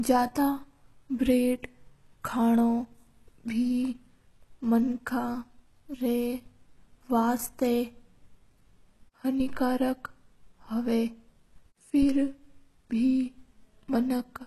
ज्यादा ब्रेड माणका वास्ता हानिकारक हुया